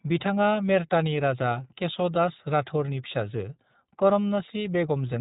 बिथाङा मेड़तानि राजा केश' दास राठौरनि फिसाजो करमनासी बेगमजों